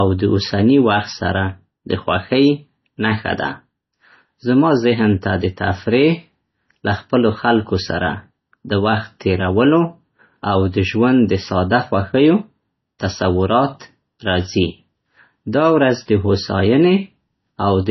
او د اوسني وخت سره د خوښۍ نښه ده. زما ذهن ته د تفریح، له خپلو خلکو سره د وخت تېرولو او د ژوند د ساده خوښیو تصورات راځي. دا ورځ د هوساینې او د